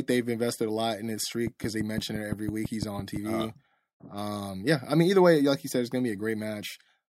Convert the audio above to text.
they've invested a lot in his streak because they mention it every week. He's on TV. Uh-huh. Um, yeah. I mean, either way, like you said, it's gonna be a great match.